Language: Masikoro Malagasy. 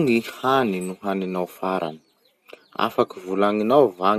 gny hany nohaninao farany? Afaky volagninao va